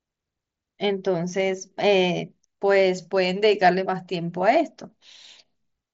entonces, eh, pues pueden dedicarle más tiempo a esto.